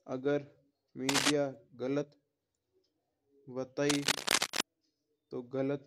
अगर मीडिया गलत बताओ तो गलत